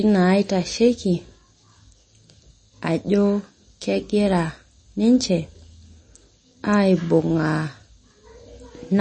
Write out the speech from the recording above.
naitasheiki ajoo kegira ninche aaibung'aa